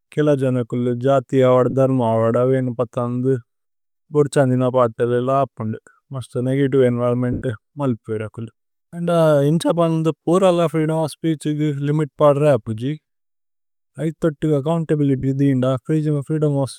കേല ജന। കുല്ലു, ജഥി അവദ, ധര്മ അവദ, വേനു പതന്ദ। വോദ്ഛന്ഗന പാതേല ല അപ്ന മസ്ത നേഗതിവേ। ഏന്വിരോന്മേന്ത് മല്പിര കുല്ലു നിഛ പന്ദന്ദ പുരല। ഫ്രീദോമ് ഓഫ് സ്പീഛ് ഇക് ലിമിത് പദര അപ്ന ജി ഐഥോത്തു। അച്ചോഉന്തബിലിത്യ് ദീന്ദ ഫ്രീദോമ് ഓഫ്